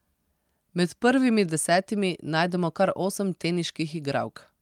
Med prvimi desetimi najdemo kar osem teniških igralk.